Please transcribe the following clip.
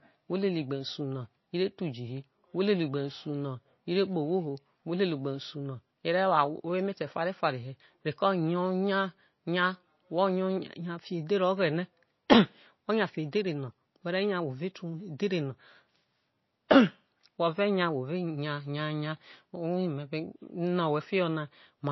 igbeyusu no i re tho uji hi who lele igbeyusu no i re kpe ohwo who lele igbeyusu no a re wo emeti fare fare he who rie onya nya wo nya fiho edhere oghene we ve nya wo ve te uwuo wo ve nya who ve nya who ve nya nya o ye me be le owhe fiho na